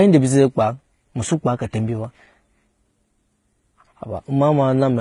ende embi si je kpaa musu kpaa kete mbi b haba ema mma na